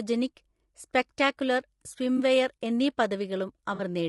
Photogenic, spectacular swimwear എന്നീ പദവികളും അവർ നേടി.